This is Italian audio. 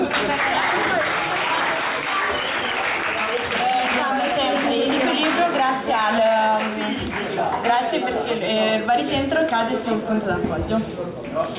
eh, sempre in equilibrio grazie al um, grazie perché eh, il baricentro cade sul punto d'appoggio